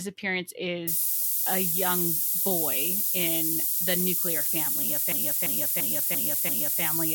disappearance is a young boy in the nuclear family, a family of right. a husband, a wife, a